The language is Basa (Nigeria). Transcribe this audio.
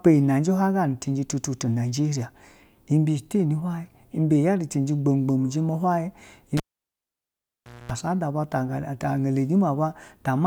iyi teni ji nu teni ji ni cenje tutu, tu na jeriya ibe teni hwayi, ibe iyari cenje gbamgbam jime hwayi, a sada ba, ta gelezhime aba, ta